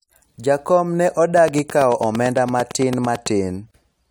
jakom ne odagi kawo omenda matin matin